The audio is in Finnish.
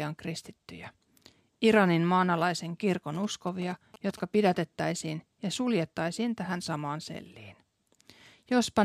kristittyjä. Iranin maanalaisen kirkon uskovia, jotka pidätettäisiin ja suljettaisiin tähän samaan selliin. Jospa